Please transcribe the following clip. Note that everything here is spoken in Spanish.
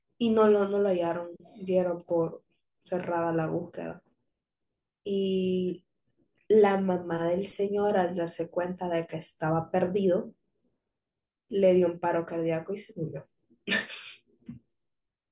y no lo, no lo hallaron, dieron por cerrada la búsqueda. Y la mamá del señor, al darse cuenta de que estaba perdido, le dio un paro cardíaco y se murió.